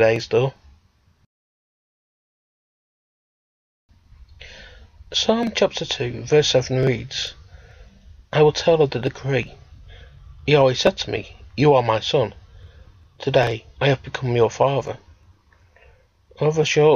today's door? Psalm chapter 2 verse 7 reads, I will tell of the decree. Yahweh said to me, You are my son. Today I have become your father. Of a short